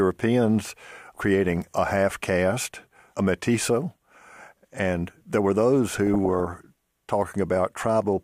Europeans, creating a half caste, a mestizo. And there were those who were talking about tribal